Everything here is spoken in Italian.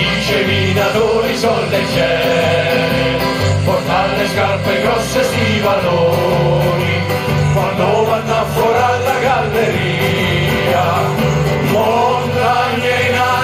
dice minatori sono leggere, portano le scarpe grosse stivaloni.